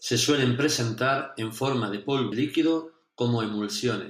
Se suelen presentar en forma de polvo líquido, como emulsiones.